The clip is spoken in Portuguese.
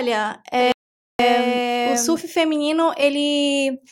Olha, é, o surf feminino, ele,